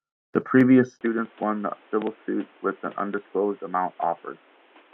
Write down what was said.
The previous students won the civil suit with an undisclosed amount offered.